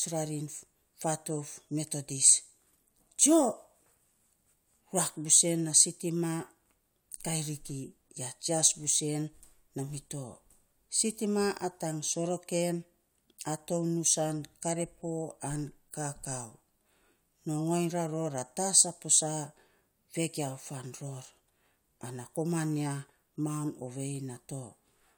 rarin fatouf methodis, jio, ruak busen na stitima kariki, ya jias busen, naa mito. Sitima atang soroken a tou nusasng karepo, ana kakaa, nongoiny raro a taa saposa, vegiau fan ror, ana koman ya mau ovei nato